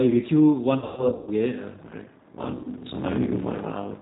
if it queue one hour forget it right one sometimes even more than one hour